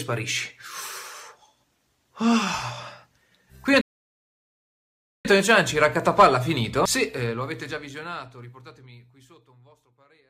sparisci. Ah. Qui Antonio Cianci, Raccatapalla finito. Se eh, lo avete già visionato, riportatemi qui sotto un vostro parere,